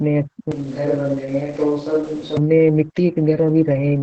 घर बन गए हैं तो सब सबने मिट्टी के घर अभी रहे ही